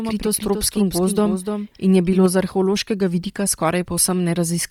prekrito s tropskim gozdom in je bilo z arheološkega vidika skoraj povsem neraziskano.